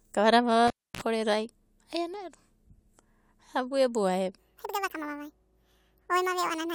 gavada ai vavada vakoreda ai vanaedo abu'ebo va'ebo, ebe ai gavaka ama vavaia. O ema ve'o a'anana